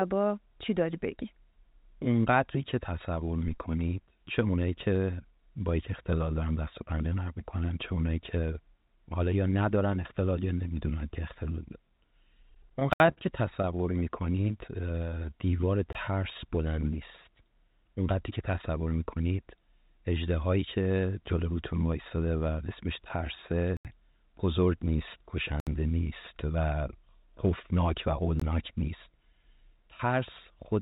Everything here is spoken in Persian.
چی داری بگی اونقدری که تصور میکنید چه اونایی که با یک اختلال دارن دست و پنجه نرم میکنن چه اونایی که حالا یا ندارن اختلال یا نمیدونن که اختلال دارن. اونقدر که تصور میکنید دیوار ترس بلند نیست اونقدری که تصور میکنید اجده هایی که جلو روتون وایستاده و اسمش ترسه بزرگ نیست کشنده نیست و خوفناک و اولناک نیست ترس خودش